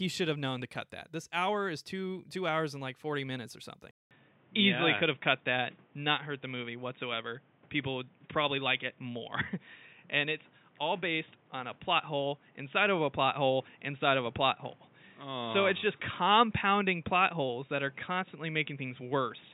should have known to cut that. This hour is 2 2 hours and like 40 minutes or something. Easily yeah. could have cut that, not hurt the movie whatsoever. People would probably like it more. and it's all based on a plot hole inside of a plot hole inside of a plot hole. Oh. So it's just compounding plot holes that are constantly making things worse.